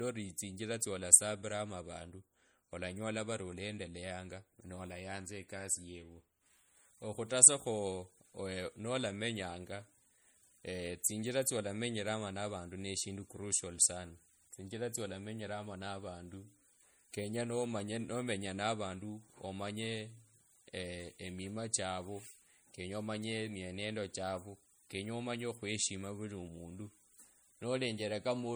ori tsinjira tsyolasaviramo avundu olanyola vario olendeleyanga olayanza ekasi yeuwo okhutasakho oo nolamenyanga tsinjira tsyolamenyilamo na vandu neshindu crushol sana. Tsinjira tsyolamenyilamo na vandu kenye omanye emienendo chavo kenye omanye